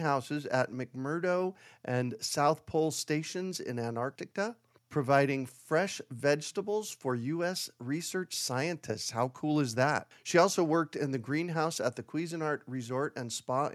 greenhouses at McMurdo and South Pole stations in Antarctica, providing fresh vegetables for U.S. research scientists. How cool is that? She also worked in the greenhouse at the Cuisinart Resort and Spa